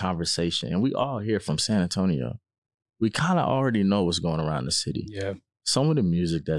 conversation. And we all hear from San Antonio. We kind of already know what's going around the city. Yeah. Some of the music that's